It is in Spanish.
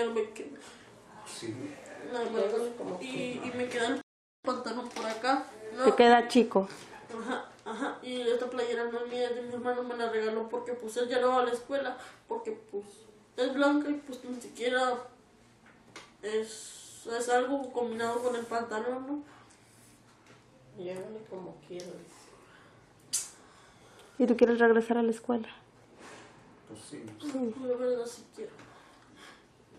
me queda. Sí. No, me y, y, me queda el pantalón por acá. Te queda chico. Ajá, ajá. Y esta playera no es mía, es de mi hermano me la regaló porque pues él ya no va a la escuela, porque pues es blanca y pues ni siquiera es algo combinado con el pantalón, ¿no? Llévame como quiero, ¿Y tú quieres regresar a la escuela? Pues sí. sí. Mm, la verdad sí quiero.